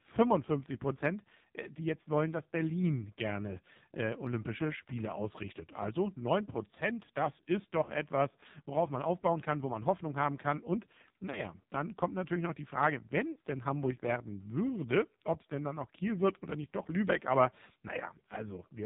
55 Prozent, äh, die jetzt wollen, dass Berlin gerne äh, Olympische Spiele ausrichtet. Also 9 Prozent, das ist doch etwas, worauf man aufbauen kann, wo man Hoffnung haben kann. Und naja, dann kommt natürlich noch die Frage, wenn es denn Hamburg werden würde, ob es denn dann auch Kiel wird oder nicht doch Lübeck. Aber naja, also wir